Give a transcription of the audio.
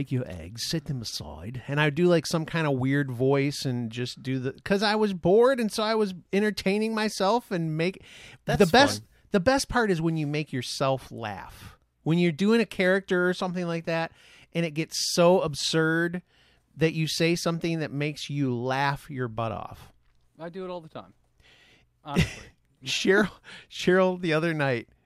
your eggs, set them aside, and I do like some kind of weird voice and just do the because I was bored and so I was entertaining myself and make That's the best. Fun. The best part is when you make yourself laugh when you're doing a character or something like that and it gets so absurd that you say something that makes you laugh your butt off. I do it all the time. Honestly. Cheryl Cheryl the other night